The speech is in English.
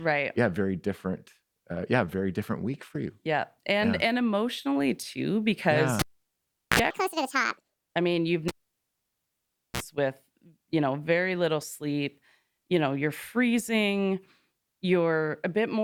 right. Yeah, very different. Uh, yeah, very different week for you. Yeah. And yeah. and emotionally too, because yeah. get closer to the top, I mean, you've with, you know, very little sleep, you know, you're freezing you're a bit more